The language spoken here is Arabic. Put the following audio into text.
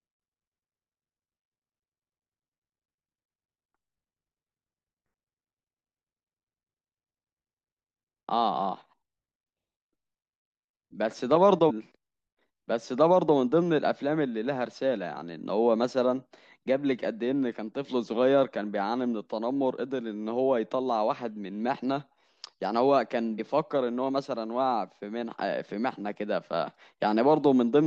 اه اه بس ده برضه بس ده برضه من ضمن الافلام اللي لها رساله يعني ان هو مثلا جاب لك قد ايه ان كان طفل صغير كان بيعاني من التنمر قدر ان هو يطلع واحد من محنه يعني هو كان بيفكر ان هو مثلا وقع في منح في محنه كده ف يعني برضه من ضمن